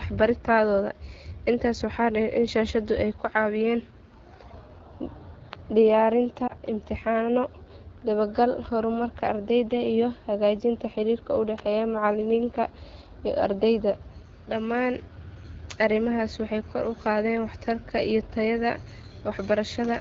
baradhoda, daman arimahas waxee kor uqadhen wax tarka iyo tayaada wax barashaada